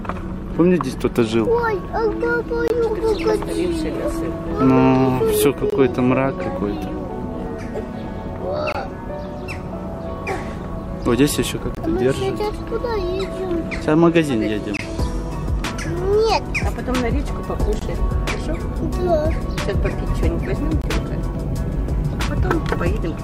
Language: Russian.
Помню, здесь кто-то жил. А ну, все какой-то мрак какой-то. Вот здесь еще как-то держит. Сейчас магазин едем. Нет. А потом на речку покушай. Хорошо? Да. Сейчас попить что-нибудь возьмем, тёлка. А потом поедем